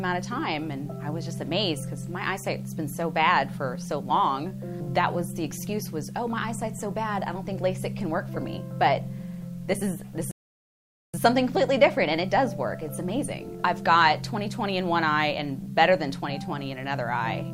amount of time. And I was just amazed because my eyesight's been so bad for so long. That was the excuse was, oh, my eyesight's so bad, I don't think LASIK can work for me. But this is this is something completely different and it does work. It's amazing. I've got 2020 in one eye and better than 2020 in another eye.